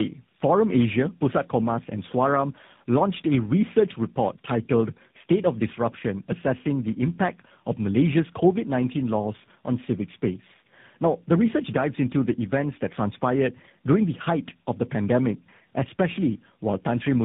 Forum Asia, Pusat Komas, and SUARAM launched a research report titled State of Disruption Assessing the Impact of Malaysia's COVID 19 Laws on Civic Space. Now, the research dives into the events that transpired during the height of the pandemic, especially while Tan Sri